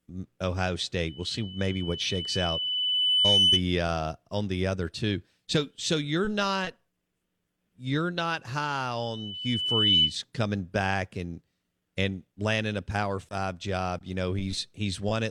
Ohio State. We'll see maybe what shakes out on the uh, on the other two. So, so you're not you're not high on Hugh Freeze coming back and and landing a Power Five job. You know, he's he's won at